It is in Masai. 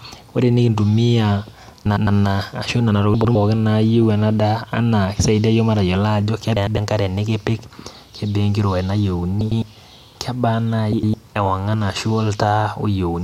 ore nikintumia nana ashu nena tokitin pookin nayieu ena daa anaa kisaidia yiok matayiolo ajo kebaa enkare nikipik kebaa enkiroe nayieuni , kebaa nai ewangan ashu oltaa oyienu